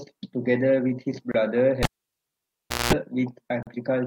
together with his brother, with agriculture